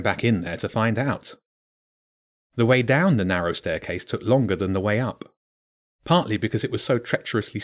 back in there to find out. The way down the narrow staircase took longer than the way up, partly because it was so treacherously